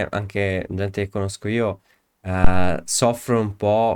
anche gente che conosco io, eh, soffrono un po'